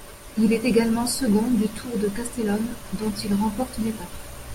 Il est également second du Tour de Castellón, dont il remporte une étape.